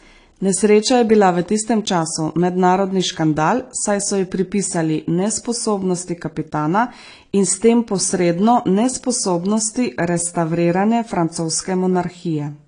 Nesreča je bila v tistem času mednarodni škandal, saj so jo pripisali nesposobnosti kapitana in s tem posredno nesposobnosti restavrirane francoske monarhije.